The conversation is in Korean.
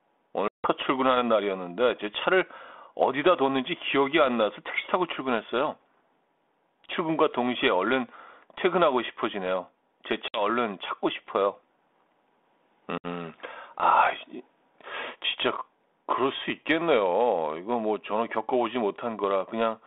오늘 첫 출근하는 날이었는데 제 차를 어디다 뒀는지 기억이 안 나서 택시 타고 출근했어요. 출근과 동시에 얼른 퇴근하고 싶어지네요. 제 차 얼른 찾고 싶어요. 음, 아, 진짜 그럴 수 있겠네요. 이거 뭐 저는 겪어보지 못한 거라 그냥